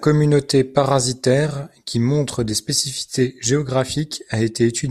communauté parasitaire, qui montre des spécificités géographiques, a été étudiée